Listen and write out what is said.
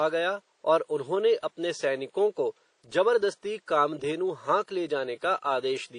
आ गया, और उन्होंने अपने सैनिकों को, जबर्दस्ती कामधेनु, हाँक ले जाने का आदेश